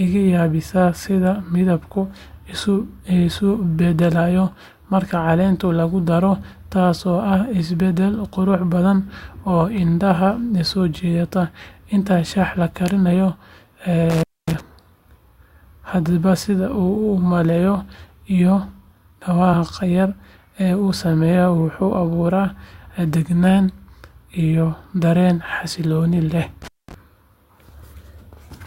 iga yaabisaa sida midabku isu bedelo marka caleenta lagu daro taasoo ah isbeddel qurux badan oo indhaha soo jiita inta shaaha la karinayo hadba sida uu u uumayo iyo dhawaaqa yar ee uu sameeyo wuxuu abuuraa deganaan iyo dareen xasillooni leh.